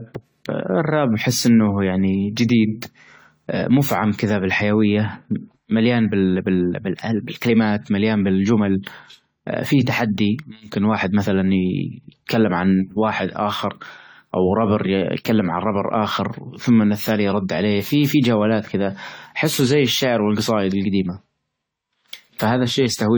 الراب أحس أنو يعنى چديد مفعم كدا بالحيوية مليان بال بالكلمات مليان بالچمل، أ فيه تحدي ممكن واحد مثلا يتكلم عن واحد آخر أو رابر يتكلم عن رابر آخر ثم إن الثاني يرد عليه في في چولات كدا، أحسه زى الشعر و الجصايد الجديمة فهذا الشي أستهويه